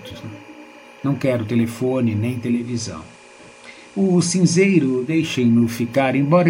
Né? Não quero telefone nem televisão. O cinzeiro, deixem-no ficar, embora